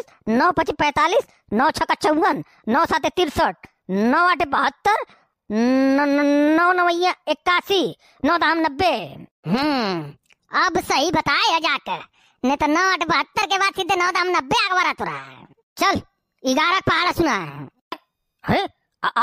नौ पच्चीस पैतालीस नौ छक्का चौवन नौ सात तिरसठ नौ आठ बहत्तर नौ नवैया इक्यासी नौ दाम नब्बे हम्म। अब सही बताया जाकर नहीं तो नौ आठ बहत्तर के बाद सीधे नौ दाम नब्बे अखबारा तुरा चल ग्यारह पहाड़ा सुना है